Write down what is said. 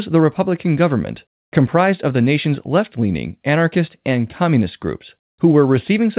the Republican government, comprised of the nation's left leaning anarchist and communist groups, who were receiving